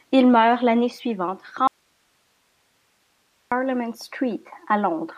Il meurt l'année suivante, Parliament Street à Londres.